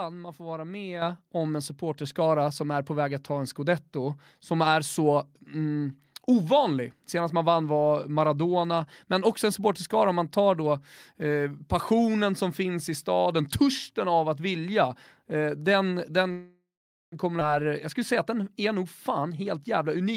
man får vara med om en supporterskara som är på väg att ta en scudetto, som är så mm, ovanlig. Senast man vann var Maradona, men också en supporterskara om man tar då eh, passionen som finns i staden, törsten av att vilja. Eh, den, den kombinationen är, jag skulle säga att den är nog fan helt jävla unik